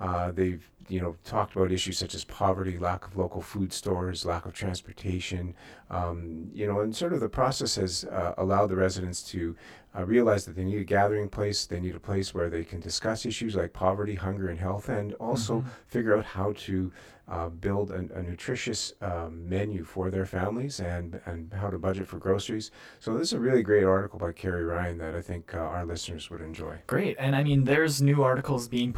uh, they've you know, talked about issues such as poverty, lack of local food stores, lack of transportation, um, you know, and sort of the process has uh, allowed the residents to uh, realize that they need a gathering place, they need a place where they can discuss issues like poverty, hunger, and health, and also mm-hmm. figure out how to uh, build a nutritious uh, menu for their families and, and how to budget for groceries. So, this is a really great article by Carrie Ryan that I think uh, our listeners would enjoy. Great. And I mean, there's new articles being